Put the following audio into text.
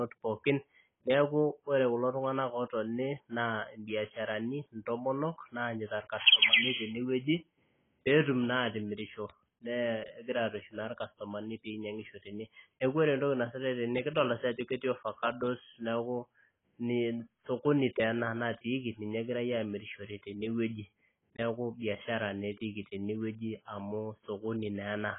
pookin niaku ore kulo tung'anak otoni naa imbiasharani intomonok naanyita irkastomani tenewueji petum naa atimirisho nee egira arreshu naa irkastomani pinyiang'isho tene neku ore entoki naasitae tene kidolita sii ajo ketii ofakados neku ne sokoni taa ena natiiki ninye egirae amirishore tenewueji neku biashara netiki tenewueji amu sokoni naa ena.